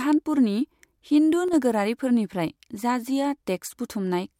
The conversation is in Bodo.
बुरहानपुरनि हिन्दू नोगोरारिफोरनिफ्राय जाजिया टेक्स बुथुमनाय